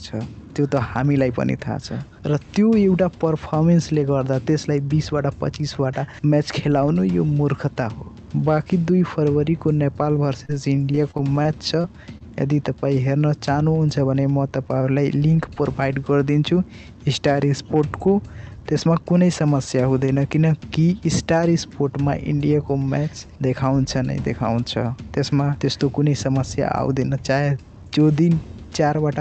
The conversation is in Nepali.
त्यो त हामीलाई पनि थाहा छ र त्यो एउटा पर्फर्मेन्सले गर्दा त्यसलाई बिसवटा पच्चिसवटा म्याच खेलाउनु यो मूर्खता हो बाँकी दुई फरवरीको नेपाल भर्सेस इन्डियाको म्याच छ यदि तपाईँ हेर्न चाहनुहुन्छ भने म तपाईँहरूलाई लिङ्क प्रोभाइड गरिदिन्छु स्टार स्पोर्टको त्यसमा कुनै समस्या हुँदैन किनकि स्टार स्पोर्टमा इन्डियाको म्याच देखाउँछ नै देखाउँछ त्यसमा त्यस्तो कुनै समस्या आउँदैन चाहे जो दिन चारवटा